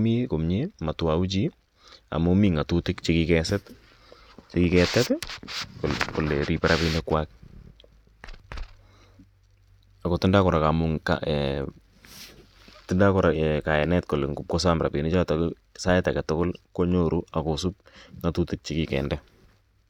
komii komie motwoee chii omun mii ngotutik chegigesiir chegigetet iih kole riibe rabinik kwaak, ago tindoo koraa um eeh um kayaneet kole ngwogosom rabinik choton sait agetugul konyoruu agosuub ngotutik chegigindee